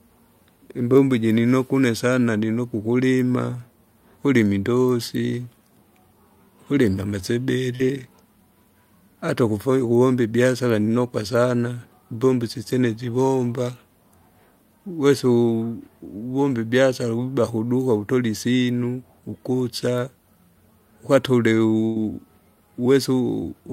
Imbombo iji ndinokwa une sana ndinokwa ukulima, kulima indosi, kulima amasebele, ata ukufo ukuvomba ibiasara ndinokwa sana, imbombo sosyene jivomba, wesa u- uvombe ibiasara uwiba kuduka utole isinu, ukutsa. Ukatole u- uwesa u-